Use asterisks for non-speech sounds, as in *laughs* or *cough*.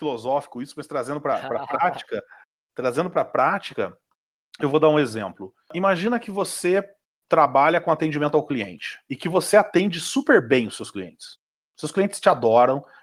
filosófico isso, mas trazendo para a *laughs* prática, trazendo para a prática, eu vou dar um exemplo. Imagina que você trabalha com atendimento ao cliente e que você atende super bem os seus clientes. Seus clientes te adoram,